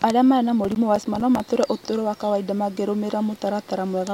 arĩa marĩ na mũrimũ wa asthma no matũũre ũtũũro wa kawaida mangĩrũmĩrĩra mũtaratara mwega